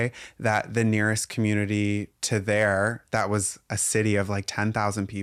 that the nearest community to there that was a city of like 10,000